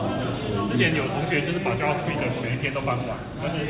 維運